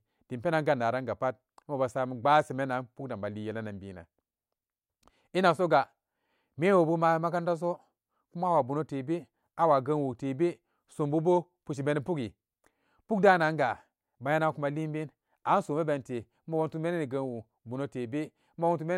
dim penan ganaranga pat ɛbasemenan pukden be li yelanan binan ɛnaksoga menwobu mari makaranta so kuma awa bono tebe, awa genwu tebe, sombubo pushi beni pugi, pukdananga mayanagan kumalin bin, an sombe bente ɛma won tunmeri ni genwu bono tebe ɛma won tumeriri